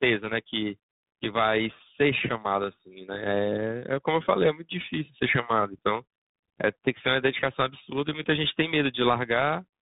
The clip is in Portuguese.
né, que, que vai ser chamado assim, né? É, é como eu falei, é muito difícil ser chamado, então é, tem que ser uma dedicação absurda e muita gente tem medo de largar,